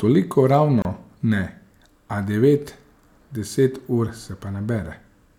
Toliko ravno ne, a devet, deset ur se pa nabere.